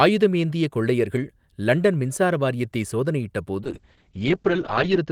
ஆயுதம் ஏந்திய கொள்ளையர்கள் லண்டன் மின்சார வாரியத்தை சோதனையிட்டபோது, ஏப்ரல் ஆயிரத்து